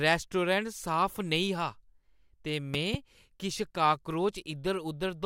रेस्टोडेंट साफ नेईं हा ते में किश काक्रोच इद्धर-उद्धर